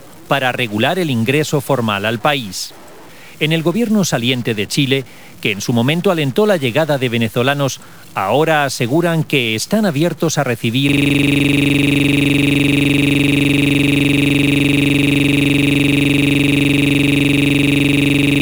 para regular el ingreso formal al país. En el gobierno saliente de Chile, que en su momento alentó la llegada de venezolanos, ahora aseguran que están abiertos a recibir desarrollan